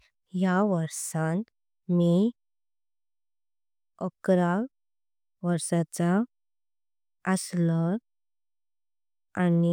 या वर्षान मी एकरा वर्षाचा असलय। आणि